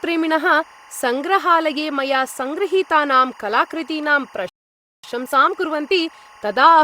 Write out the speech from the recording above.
सङ्ग्रहालये मया सङ्गृहीतानाम् कलाकृतीनां प्रशंसां कुर्वन्ति तदाहम्